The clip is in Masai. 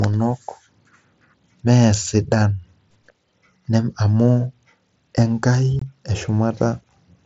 ilaomonok mee sidan amu enkai e shumata